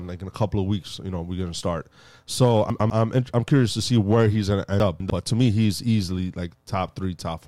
like in a couple of weeks. You know we're gonna start. So I'm I'm I'm curious to see where he's gonna end up. But to me, he's easily like top three, top